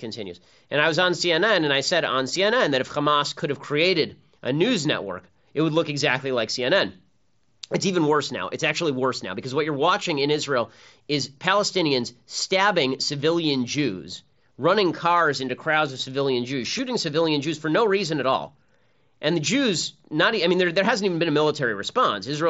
continues. And I was on CNN and I said on CNN that if Hamas could have created a news network, it would look exactly like CNN. It's even worse now. It's actually worse now because what you're watching in Israel is Palestinians stabbing civilian Jews, running cars into crowds of civilian Jews, shooting civilian Jews for no reason at all. And the Jews, not I mean, there, there hasn't even been a military response. Israel